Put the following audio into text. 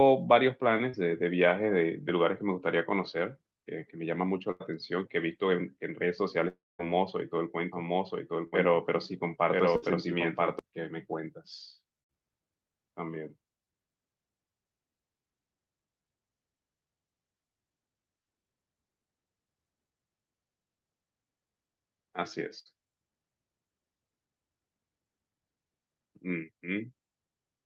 varios planes de, de viaje, de, de lugares que me gustaría conocer, que, que me llaman mucho la atención, que he visto en, en redes sociales, famosos y todo el cuento, pero, pero sí comparto ese sentimiento que me cuentas también. Así es. Ujú.